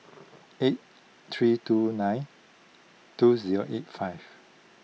eight three two nine two zero eight five